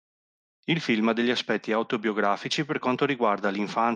Il film ha degli aspetti autobiografici per quanto riguarda l'infanzia